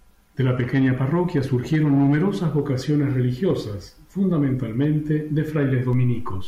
De la pequeña parroquia surgieron numerosas vocaciones religiosas, fundamentalmente de frailes dominicos.